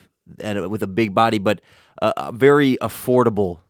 and with a big body, but uh, uh very affordable